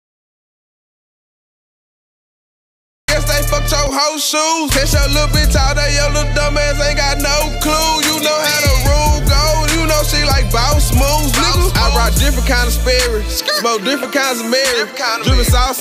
guess they fucked your hoe shoes. Catch your little bitch out there, your little ass ain't got no clue. You know how the rule goes, you know she like boss moves, nigga. I rock different kind of spirits, smoke different kinds of Mary, Kind Drippin' sauce